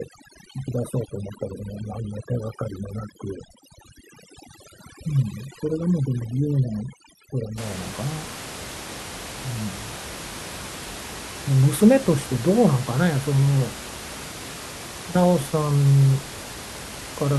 聞き出そうと思ったけども何の手がかりもなく、うん、それがもうでも10年ぐらい前なんかな。うんで娘としてどうなんかね、その、なおさんから